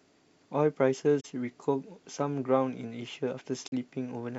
oil prices recouped some ground in Asia after slipping overnight